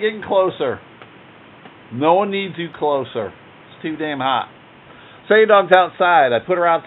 getting closer? No one needs you closer. It's too damn hot. Say your dog's outside. I put her outside